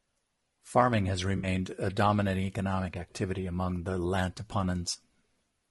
Farming has remained a dominant economic activity among the Lantapanons.